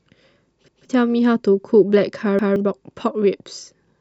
Please Tell Me How to Cook Blackcurrant Pork Ribs